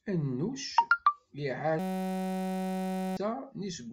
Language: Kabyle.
Anuc iɛac xemsa n iseggasen,